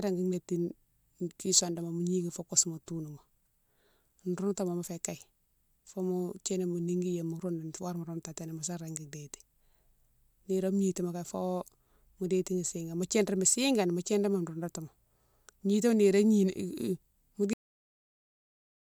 régui nétine sodama gnini fo kousouma tounoumo roundoutouma mofé kaye fo mo thini mo nigui yéma mo roundouni fo horé minan mo roumtoutini mosa régui déti. Nirome gnitima fo détine sigane, mo thirane sigane mo thirane mo roundoutouma, gnitima nirone gnini mo déti